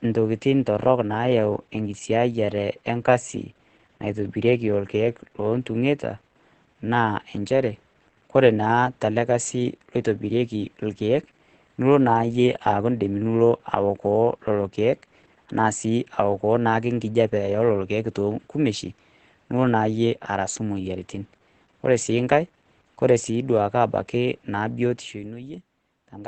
intokiting torrok naayau enkisiayiare enkasi naitobirieki ilkeek looltung'eta naa njere ore naa tele kasi loitobirieki ilkeek nilo naa iyie aaku nii'dim nilo aokoo lelo keek enaa sii aokoo engijape oolelo keek too ngumeishin nilo naa iyie arasu imuoyiaritin. Koree sii ngae kore sii abaki naa biyotishu ino iyie